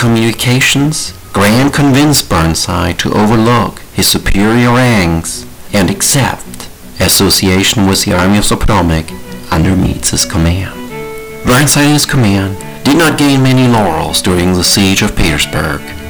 miscommunications, Grant convinced Burnside to overlook his superior ranks and accept association with the army of the Potomac under Meade's command. Burnside and his command did not gain many laurels during the siege of Petersburg.